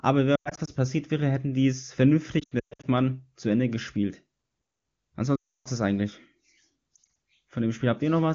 aber wer weiß, was passiert wäre, hätten die es vernünftig mit elf Mann zu Ende gespielt. Ansonsten das eigentlich. Von dem Spiel habt ihr noch